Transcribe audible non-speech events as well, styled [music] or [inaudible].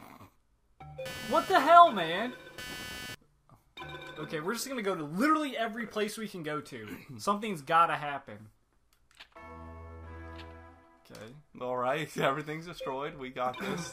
What the hell, man? Okay, we're just gonna go to literally every place we can go to. [clears throat] Something's gotta happen. Okay. Alright, [laughs] everything's destroyed. We got this.